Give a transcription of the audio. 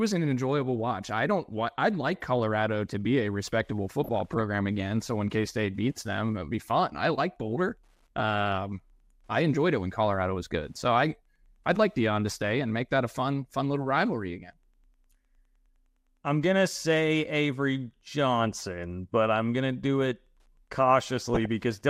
was an enjoyable watch. I don't want, I'd like Colorado to be a respectable football program again. So when K State beats them, it'd be fun. I like Boulder. Um, I enjoyed it when Colorado was good. So I, I'd like Deion to stay and make that a fun, fun little rivalry again. I'm gonna say Avery Johnson, but I'm gonna do it cautiously because